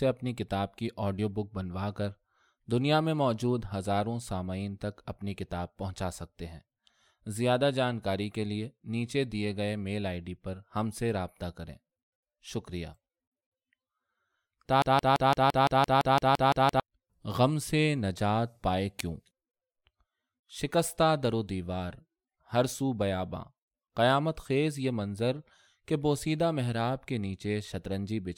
سے اپنی کتاب کی آڈیو بک بنوا کر دنیا میں موجود ہزاروں سامعین تک اپنی کتاب پہنچا سکتے ہیں زیادہ جانکاری کے لیے نیچے دیے گئے میل آئی ڈی پر ہم سے رابطہ کریں شکریہ طارق غم سے نجات پائے کیوں شکستہ در و دیوار ہر سو بیاباں قیامت خیز یہ منظر کہ بوسیدہ محراب کے نیچے شطرنجی بچھا